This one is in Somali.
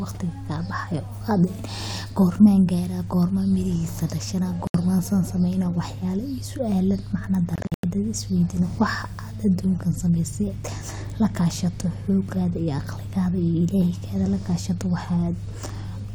waqtiga kabaxaayo gorme gara gorme mirahisa dashana gorme san sameyna waxyaba iyo suala macna dara hadi ad isweydiso waxad ad smeyni hadi ad lakashato aqligaga iyo ilahay gaga lakshato waxa